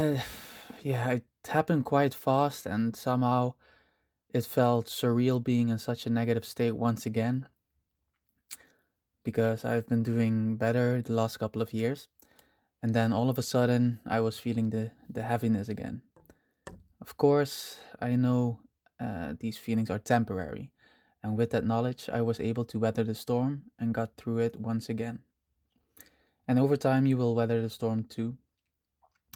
yeah, it happened quite fast, and somehow it felt surreal being in such a negative state once again because I've been doing better the last couple of years. And then all of a sudden, I was feeling the, the heaviness again. Of course, I know uh, these feelings are temporary. And with that knowledge, I was able to weather the storm and got through it once again. And over time, you will weather the storm too.